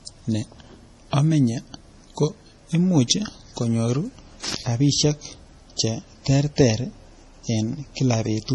nee omenye ko imuch konyoru rabishek cheterter en kila betut